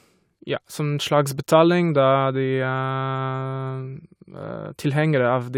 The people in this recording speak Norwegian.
ja, som en slags betaling, da de tilhengere av